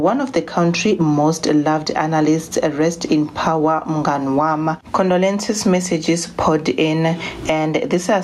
one of the country's most loved analysts, rest in power, Mganwama. Condolences messages poured in, and these are